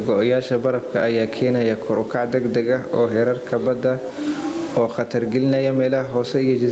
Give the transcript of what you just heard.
go'yaasha barafka ayaa keenaya kor u kac degdeg ah oo heerarka badda, oo khatar gelinaya meelaha hoose iyo